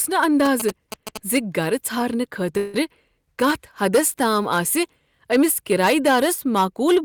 نہٕ اندازٕ ز گر ژھارنہٕ خٲطرٕ کتھ حدس تام آسہ امس کرایہ دارس معقول